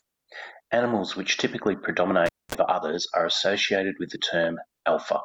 Animals which typically predominate over others are associated with the term "alpha".